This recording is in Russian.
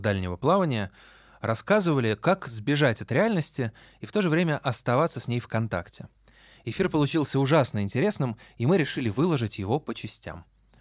дальнего плавания, рассказывали, как сбежать от реальности и в то же время оставаться с ней в контакте. Эфир получился ужасно интересным, и мы решили выложить его по частям.